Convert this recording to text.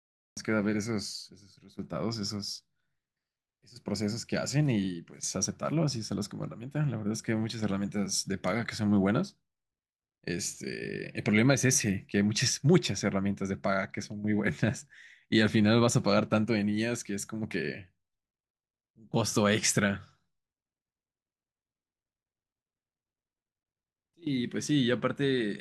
más queda ver esos, esos resultados, esos. esos procesos que hacen y pues aceptarlo, así usarlos como herramienta. La verdad es que hay muchas herramientas de paga que son muy buenas. Este, el problema es ese, que hay muchas, muchas herramientas de paga que son muy buenas y al final vas a pagar tanto en ellas que es como que un costo extra. Y pues sí, y aparte,